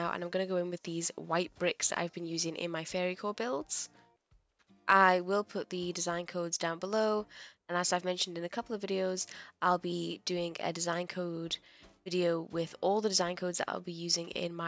and I'm going to go in with these white bricks that I've been using in my fairy core builds. I will put the design codes down below and as I've mentioned in a couple of videos, I'll be doing a design code video with all the design codes that I'll be using in my